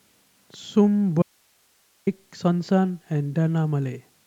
Suu Ego Sunsense and Dermale